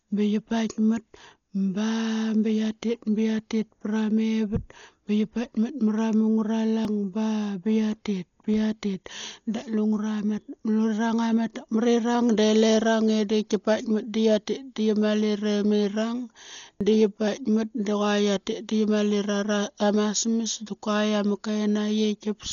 ba qi paikmat ba ba qiatit ba qiatit pra mevat ba qi paikmat ma ra ma mung angaralang ba ba qiatit ba qiatit. Da lerang aa ma takmarirang de lerang i de ki paikmat da qiatit da qia mali ramirang da qia paikmat da qua qiatit da qia mali ra ma smas da kua ama kenaqi tkipsup.